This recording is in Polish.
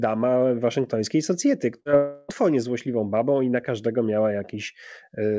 dama waszyngtońskiej socjety, która potwornie złośliwą babą i na każdego miała jakiś y,